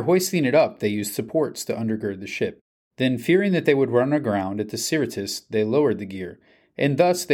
hoisting it up, they used supports to undergird the ship. Then, fearing that they would run aground at the Syrtis, they lowered the gear and thus they